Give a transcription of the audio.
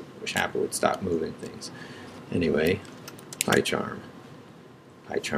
Wish Apple would stop moving things. Anyway, PyCharm. PyCharm